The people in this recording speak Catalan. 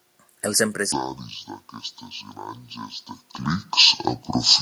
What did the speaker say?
Els empresaris d’aquestes granges de clics aprofiten